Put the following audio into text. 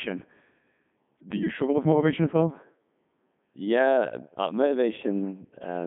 Do you struggle with motivation at all? Yeah, uh, motivation um,